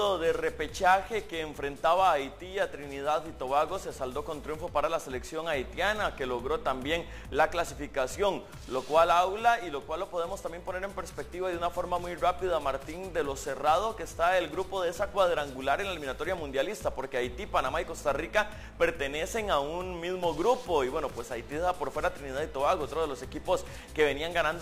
de repechaje que enfrentaba a Haití a Trinidad y Tobago se saldó con triunfo para la selección haitiana, que logró también la clasificación, lo cual aula y lo cual lo podemos también poner en perspectiva de una forma muy rápida, Martín, de los cerrado que está el grupo de esa cuadrangular en la eliminatoria mundialista, porque Haití, Panamá y Costa Rica pertenecen a un mismo grupo, y bueno, pues Haití da por fuera Trinidad y Tobago, otro de los equipos que venían ganando